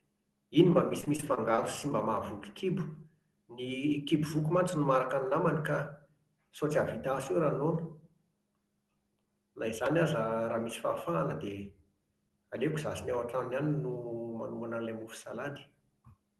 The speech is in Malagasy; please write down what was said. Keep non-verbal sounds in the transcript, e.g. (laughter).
(hesitation) iny mba misimisy fangaro sy mahavoky kibo. Ny kibo voky mantsy no maharaka ny namany ka sao tsy hahavita asa eo raha noana. Na izany aza, (hesitation) raha msy fahafahana dia aleoko izaho sy ny ao an-trano ihany no manomana an'ilay mofo salady